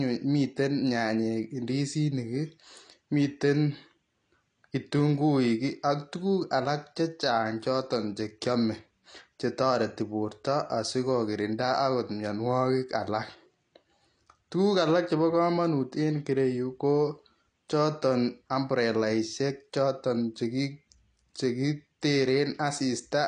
yu miten nyanyik ii indizinik ii miten indukuik ii ak tuguk alak chechang choton chekiome chetorti borto asikokirindaa okot mionuokik alak ,tuguk alak chebo komonut en yu kochoton umbrellaisiek choton chekiteren asista